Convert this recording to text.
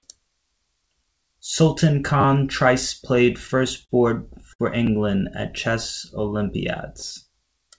Sultan Khan thrice played first board for England at Chess Olympiads.